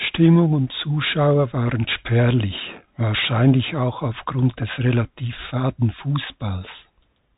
Stimmung und Zuschauer waren spärlich, wahrscheinlich auch aufgrund des relativ faden Fußballs.